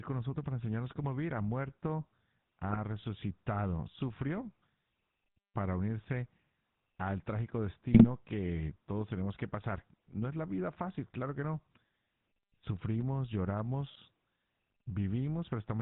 con nosotros para enseñarnos cómo vivir. Ha muerto, ha resucitado, sufrió para unirse al trágico destino que todos tenemos que pasar. No es la vida fácil, claro que no. Sufrimos, lloramos, vivimos, pero estamos